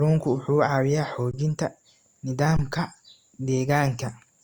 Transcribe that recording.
Kalluunku wuxuu caawiyaa xoojinta nidaamka deegaanka.